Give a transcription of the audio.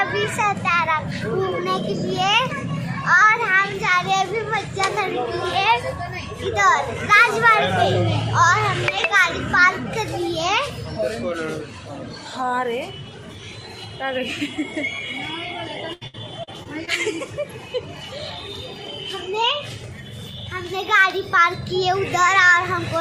आए घूमने के लिए और हम जा रहे हैं अभी इधर राजवाड़ी पे और हम ಹಾರೆ हमने हमने गाड़ी पार्क की है उधर और हमको